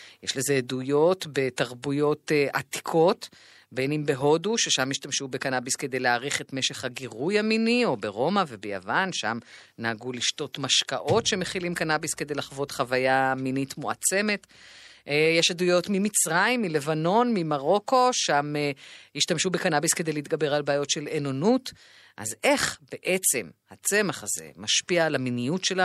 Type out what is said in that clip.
יש לזה עדויות בתרבויות אה, עתיקות, בין אם בהודו, ששם השתמשו בקנאביס כדי להעריך את משך הגירוי המיני, או ברומא וביוון, שם נהגו לשתות משקאות שמכילים קנאביס כדי לחוות חוויה מינית מועצמת. אה, יש עדויות ממצרים, מלבנון, ממרוקו, שם אה, השתמשו בקנאביס כדי להתגבר על בעיות של אנונות. אז איך בעצם הצמח הזה משפיע על המיניות שלנו,